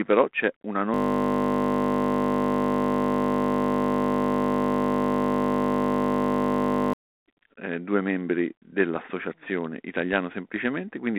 però c'è una eh, due membri dell'associazione Italiano semplicemente, quindi